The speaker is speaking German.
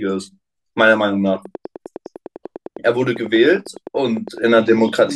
ist, meiner Meinung nach. Er wurde gewählt und in einer Demokratie.